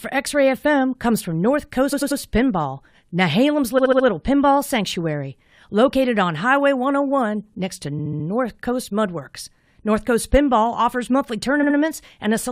for X Ray FM comes from North Coast Pinball Nehalem's Little Pinball Sanctuary, located on Highway 101 next to North Coast Mudworks. North Coast Pinball offers monthly tournaments and a